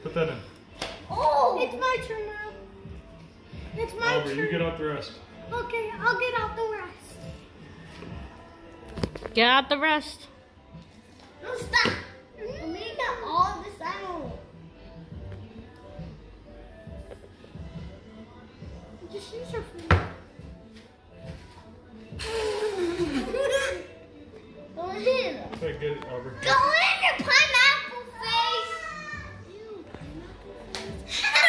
put that in. Oh, it's my turn now. It's my Aubrey, turn. you get out the rest. Okay, I'll get out the rest. Get out the rest. No, stop.